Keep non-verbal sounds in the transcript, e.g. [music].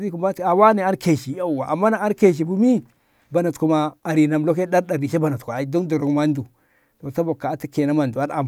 komati ai an keshi yawwa amma na'an keshi bumi bonotko ma a rinamlo? [unintelligible] ke mondu andi